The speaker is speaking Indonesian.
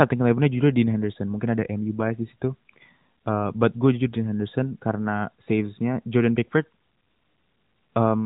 starting elevennya jujur Dean Henderson mungkin ada MU bias di situ Uh, but gue jujur Dean Henderson karena savesnya Jordan Pickford um,